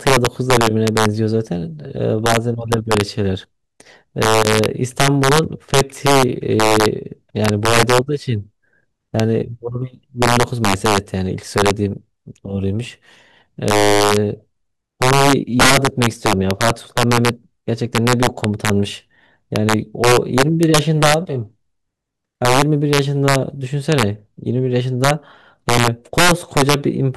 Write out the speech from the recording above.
ile 9 da birbirine benziyor zaten. Ee, bazen oluyor böyle şeyler. Ee, İstanbul'un fethi e, yani bu ayda olduğu için Yani bunu bir yirmi dokuz Mayıs evet yani ilk söylediğim doğruymuş. Ee, bunu bir yad etmek istiyorum ya. Fatih Sultan Mehmet gerçekten ne büyük komutanmış. Yani o 21 yaşında abim. Ya 21 yaşında düşünsene. yirmi bir yaşında yani koskoca bir